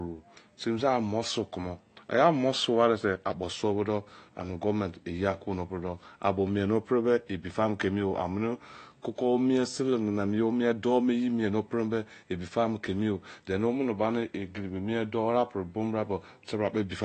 ro so am so como amo su ase akpo su bo do goverment eya lo le pre do a bo mien ne pre be ebi fa ke emi omene koko mien sele me ne mien do me ye mien ne pre be ebi fa ke emi then omene gba mi a kin be mien dougha o prebu bra bo